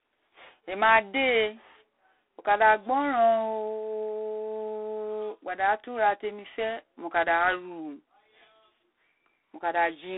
emi ma dí éè o ka da gboron oooooo gba da to ira temi fe mo ka da to ira temi fẽ mo ka da ru mo kạ da